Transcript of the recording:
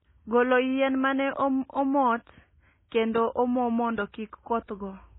Golo yien mane omot kendo omoo mondo kik koth goo